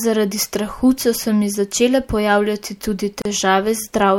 Zaradi strahu so se mi začele pojavljati tudi težave z zdravjem.